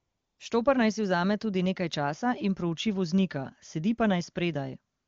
Štopar naj si vzame tudi nekaj časa in prouči voznika, sedi pa naj spredaj.